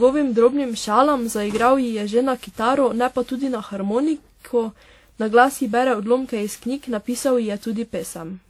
njegovim drobnim šalam, zaigral ji je že na kitaro, ne pa tudi na harmoniko, na glas ji bere odlomke iz knjig, napisal ji je tudi pesem.